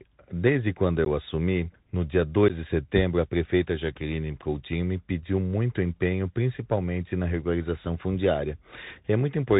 desde quando eu assumi, no dia 2 de setembro, a prefeita Jaqueline Coutinho me pediu muito empenho, principalmente na regularização fundiária. É muito